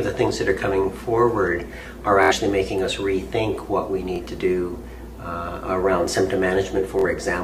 the things that are coming forward are actually making us rethink what we need to do uh, around symptom management, for example,